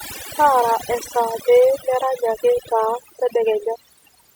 taara esaa pee merany ake taa tedekenya